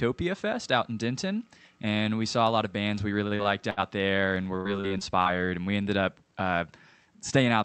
Oaktopia Fest out in Denton. And we saw a lot of bands we really liked out there and were really inspired. And we ended up uh, staying out